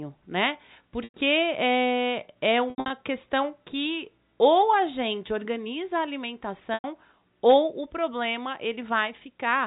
né? Porque é, é uma questão que ou a gente organiza a alimentação, ou o problema ele vai ficar